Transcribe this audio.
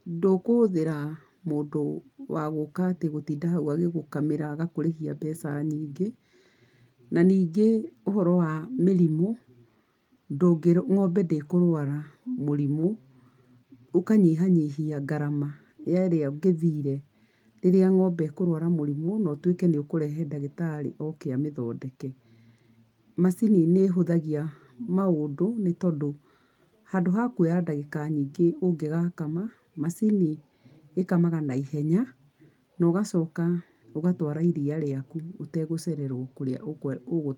ndũkũhũthĩra mũndũ wa gũka atĩ gũtinda hau agĩgũkamĩra agakũrĩhia mbeca nyingĩ, na ningĩ ũhoro wa mĩrimũ, ndũngĩ, ng’ombe ndĩkũrwara mũrimũ, ũkanyihanyihia ngarama ya ĩria ũngĩthire rĩrĩa ng’ombe ĩkũrwara mũrimũ no ũtuike nĩũkũrehe ndagĩtarĩ oke amĩthondeke. Macini nĩ ĩhũthagia maũndũ nĩtondũ handũ ha kuoya ndagĩka nyingĩ ũngĩgakama, macini ĩkamaga na ihenya, na ũgacoka ũgatwara iria rĩaku utegũcererwo kũrĩa